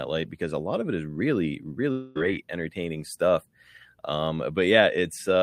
light because a lot of it is really really great entertaining stuff um, but yeah it's uh,